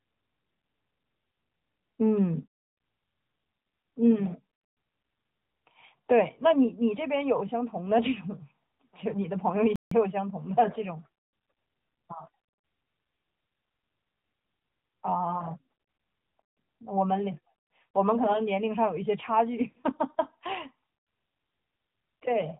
嗯嗯，对，那你你这边有相同的这种，就你的朋友也有相同的这种啊？我们我们可能年龄上有一些差距。对